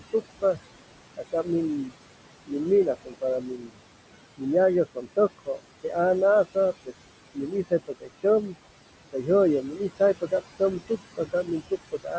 tucpa acab min minajpa para um yagguiusu tucju te anasa min isaypa cay tum cay juyu min isaypa cab tum tucpa ca